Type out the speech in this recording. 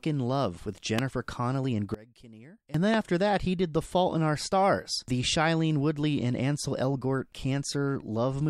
in Love with Jennifer Connelly and Greg Kinnear. And then after that, he did The Fault in Our Stars, the Shailene Woodley and Ansel Elgort cancer love